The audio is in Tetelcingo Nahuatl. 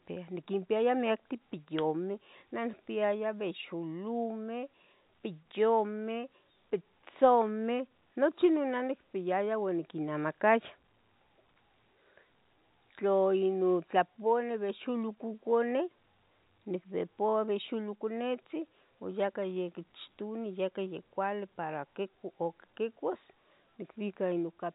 niquimpiaia miqueh ipiyumeh, nah impiaya bexolomeh, piyumeh pitzomeh, nochi non nah onicpiaia uan oniquinnamacaya. Tla inon tlapobal bexolocucuneh nicbepoba bexoloconetzi oyacayequichtone oyaca ye iccuali para quicuas nicbica